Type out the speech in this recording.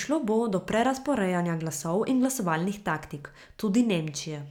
Prišlo bo do prerazporejanja glasov in glasovalnih taktik, tudi Nemčije.